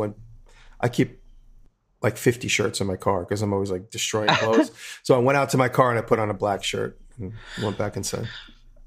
went. I keep like 50 shirts in my car because I'm always like destroying clothes. so I went out to my car and I put on a black shirt and went back inside.